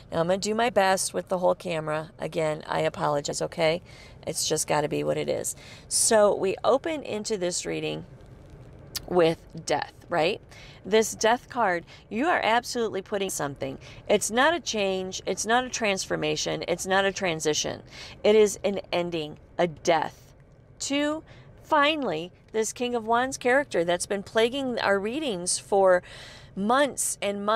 now I'm going to do my best with the whole camera. Again, I apologize, okay? It's just got to be what it is. So we open into this reading with death, right? This death card, you are absolutely putting something. It's not a change, it's not a transformation, it's not a transition. It is an ending, a death. Two, finally, this King of Wands character that's been plaguing our readings for months and